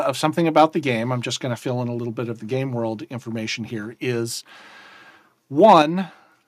of something about the game. I'm just going to fill in a little bit of the game world information here. Is one,